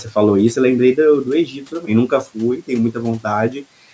falou isso, eu lembrei do, do Egito também. Nunca fui, tenho muita vontade,